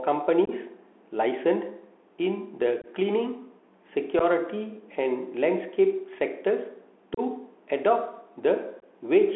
companies licensed in the cleaning security and landscape sectors to adopt the wage